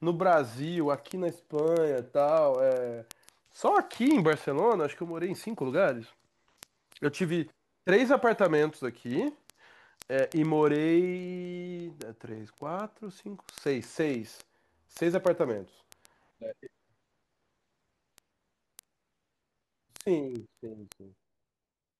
No Brasil, aqui na Espanha, tal. É... Só aqui em Barcelona, acho que eu morei em cinco lugares. Eu tive três apartamentos aqui, é, e morei. é, Três, quatro, cinco, seis, seis. Seis apartamentos. Sim, sim, sim.